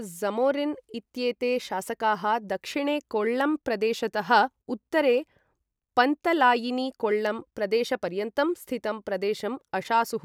ज़मोरिन् इत्येते शासकाः दक्षिणे कोळ्ळम् प्रदेशतः उत्तरे पन्तलायिनि कोळ्ळम् प्रदेशपर्यन्तं स्थितं प्रदेशम् अशासुः।